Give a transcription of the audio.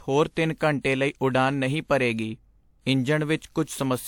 ਹੋਰ ਤਿੰਨ ਘੰਟੇ ਲਈ ਉਡਾਣ ਨਹੀਂ ਭਰੇਗੀ ਇੰਜਣ ਵਿੱਚ ਕੁੱਝ ਸਮੱਸਿਆ